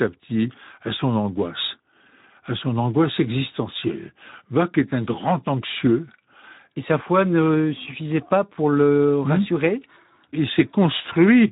à petit, à son angoisse, à son angoisse existentielle. Bach est un grand anxieux. Et sa foi ne suffisait pas pour le hmm. rassurer Il s'est construit